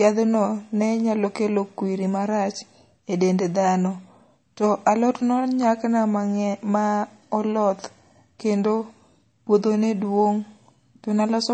yathno ne nyalo kelo kwiri marach e dend dhano. To alot ne onyak na mangény, ma oloth kendo puodho ne duong', to ne aloso